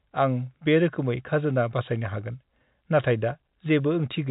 आं बे रोखोमै खाजोना बासायनो हागोन, नाथाय दा जेबो ओंथि